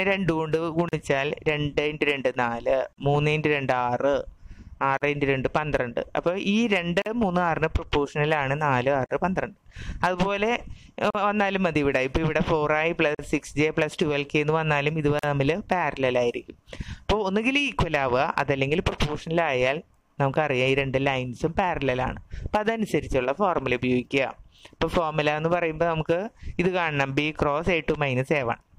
രണ്ടുകൊണ്ട് കൊണ്ട് ഗുണിച്ചാൽ രണ്ട് ഇൻറ്റു രണ്ട് നാല് മൂന്ന് ഇൻറ്റു രണ്ട് ആറ് ആറ് ഇൻറ്റു രണ്ട് പന്ത്രണ്ട് അപ്പോൾ ഈ രണ്ട് മൂന്ന് ആറിന് പ്രൊപ്പോഷണലാണ് നാല് ആറ് പന്ത്രണ്ട് അതുപോലെ വന്നാലും മതി ഇവിടെ ഇപ്പോൾ ഇവിടെ four i plus six j plus twelve k എന്ന് വന്നാലും ഇത് തമ്മിൽ പാരലായിരിക്കും അപ്പോൾ ഒന്നുകിൽ ഈക്വൽ ആവുക അതല്ലെങ്കിൽ പ്രൊപ്പോഷണലായാൽ നമുക്കറിയാം ഈ രണ്ട് ലൈൻസും പാരലാണ് അപ്പോൾ അതനുസരിച്ചുള്ള ഫോർമുല ഉപയോഗിക്കുക അപ്പോൾ ഫോർമുല എന്ന് പറയുമ്പോൾ നമുക്ക് ഇത് കാണണം b cross A two minus A one